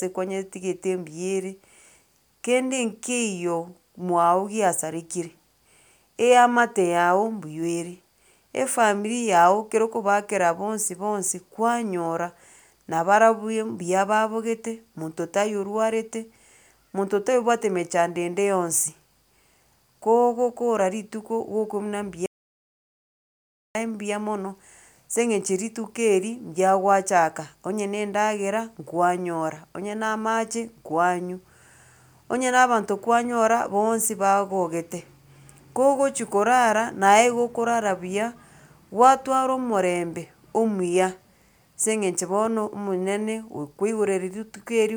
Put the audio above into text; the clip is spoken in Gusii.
kwanyetigete mbuya ere, kende nkeiyo mwago giasarekire. Eamate yago mbuya ere, efamiri yago kero okobaakera bonsi bonsi kwanyora nabarabwo ebuya mbabogete monto taiyo orwarete monto taiyo obwate mechando ende yonsi. Kogokora rituko gokoigwa muna mbuya mbuya mono ase eng'enche rituko eri mbuya gwachaka, onye na endagera nkwanyora, onye na amache kwanywa, onye na abanto kwanyora bonsi bagogete, kogochia korara naye gokorara buya gwatwara omorembe omuya ase eng'enche bono omonene okoigureri rituko erio,